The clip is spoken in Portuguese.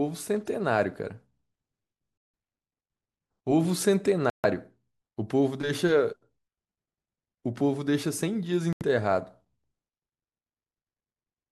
ovo centenário, cara. Ovo centenário. O povo deixa, o povo deixa 100 dias enterrado.